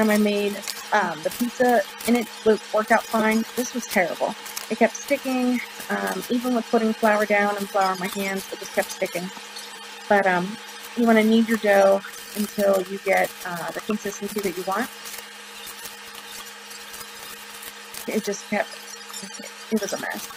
I made um, the pizza and it worked out fine. This was terrible. It kept sticking. Um, even with putting flour down and flour on my hands, it just kept sticking. But um, you want to knead your dough until you get uh, the consistency that you want. It just kept, it was a